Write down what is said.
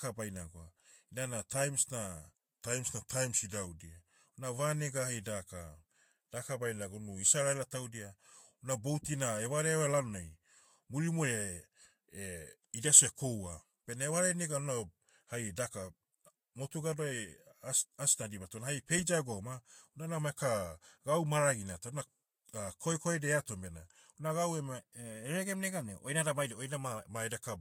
baina gwa, inana times na, times na times idaudia. Una vanega hai daka- daka bainaga unu isaraela taudia, una bouti na evareaiva lalonai, murimue eh, idia seh ekoua. Bena evareai negan na, hai daka, motu gadoai, as- asna diba tona hai peija egoum ah, unana ma eka, gau maragina ta. Na, koekoedia eatom bena, una gau ema- e- eregem neganai, oinada mai dim oi dama, ma edeka